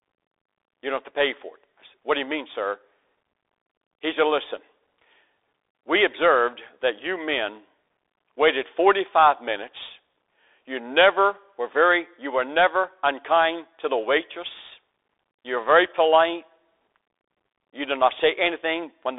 You don't have to pay for it. I said, What do you mean, sir? He said, Listen, we observed that you men waited 45 minutes. You never were very, you were never unkind to the waitress. You were very polite. You did not say anything when the